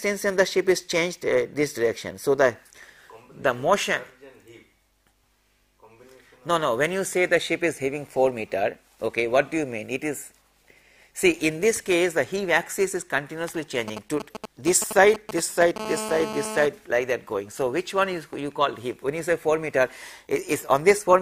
instant the ship is changed uh, this direction. So the the motion. No, no. When you say the ship is heaving four meter, okay, what do you mean? It is. See, in this case, the heave axis is continuously changing. To this side, this side, this side, this side like that going. So, which one is you call heave? When you say 4 meter, it is on this 4